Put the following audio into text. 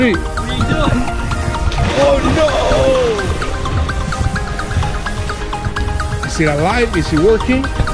three. Oh no! Is it alive? Is it working?